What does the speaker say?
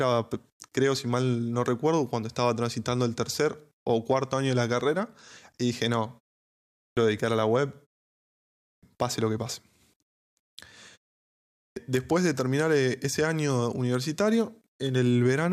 era, creo, si mal no recuerdo, cuando estaba transitando el tercer o cuarto año de la carrera y dije, no, quiero dedicar a la web, pase lo que pase. después de terminar eh, ese año universitario, en el verano